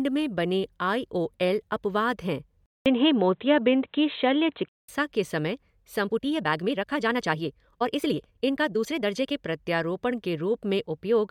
में बने I O L अपवाद हैं जिन्हें मोतियाबिंद की शल्य चिकित्सा के समय संपुटीय बैग में रखा जाना चाहिए और इसलिए इनका दूसरे दर्ज़े के प्रत्यारोपण के रूप में उपयोग